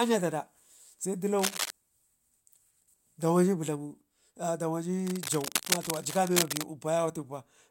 anya ɗaɗa, se dilau da wayə budlamu da wayə jau ma anya aci kame inpayawa tunpa